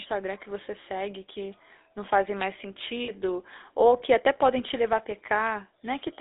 Instagram que você segue que não fazem mais sentido, ou que até podem te levar a pecar, né? Que